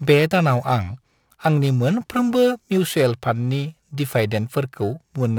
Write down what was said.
बे दानाव आं आंनि मोनफ्रोमबो मिउचुएल फान्डनि डिभायडेन्डफोरखौ